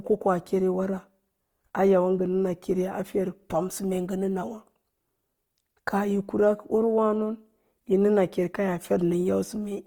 koko a kerewara, a yau ngə nə na kere a fer pamsə mee kə ngə nə nawá. Kaa yi kora orwánon yi nə na ker kayan a fer nən yausə mee